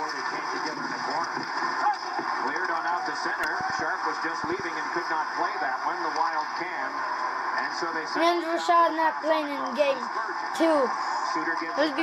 Clark was just leaving and could not play that one, the Wild can. And so they said... And Rashad not playing in game two. We'll